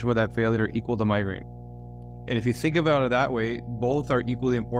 with that failure equal the migraine. And if you think about it that way, both are equally important.